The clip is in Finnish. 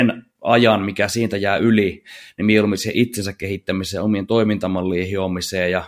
sen ajan, mikä siitä jää yli, niin mieluummin siihen itsensä kehittämiseen, omien toimintamallien hiomiseen ja